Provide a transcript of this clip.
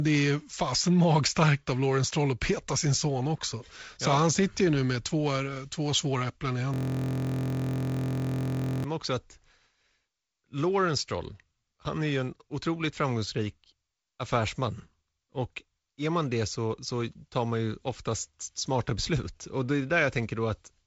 det är fasen magstarkt av Lawrence Stroll att peta sin son också. Så ja. han sitter ju nu med två, två svåra äpplen i händerna. liksom också att Lawrence Stroll, han är ju en otroligt framgångsrik affärsman. Och är man det så, så tar man ju oftast smarta beslut. Och det är där jag tänker då att